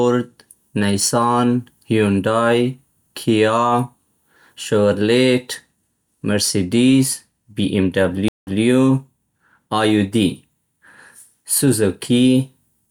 فورد، نیسان، هیونډای. کیا، شېورلېټ، مرسډیز، بی‌ام‌ډبلیو، آئودي. سوزوکي،